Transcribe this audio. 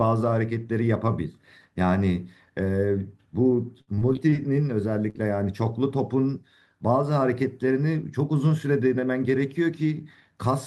bazı hareketleri yapabil. Yani e, bu multinin özellikle yani çoklu topun bazı hareketlerini çok uzun süre denemen gerekiyor ki kas